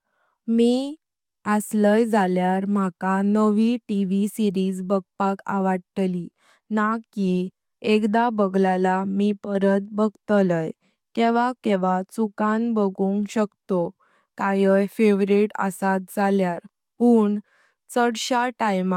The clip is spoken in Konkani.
मी असलय जल्यार माका नवी टीव्ही सिरीज बगपाक आवडतली, न्हा की एकदा बगला मी परत बगतलय। केवा केवा चुकन बगुंग शकतोव कायत फेवरेट असत जल्यार पण चडश्या टाइमर